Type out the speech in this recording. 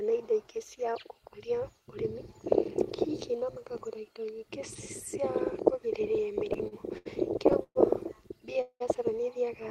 kana indo ingĩ cia gũkũria ũrĩmi, hihi na makagũra indo nyingĩ cia kũgirĩrĩria mĩrimũ kwoguo mbiacara nĩ ĩthiaga